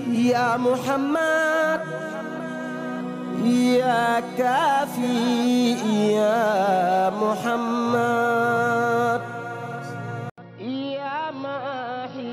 يا محمد يا كافي يا محمد يا ماحي